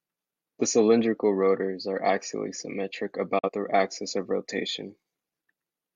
The cylindrical rotors are axially symmetric about the axis of rotation.